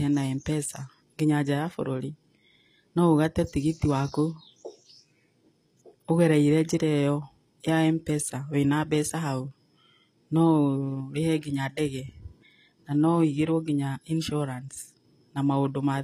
na Mpesa, nginya nja ya bũrũri. No ũgate tigiti waku ũgereire njĩra ĩyo ya Mpesa wĩna mbeca hau. No ũrĩhe nginya ndege. Na no ũigĩrwo nginya insurance, na maũndũ ma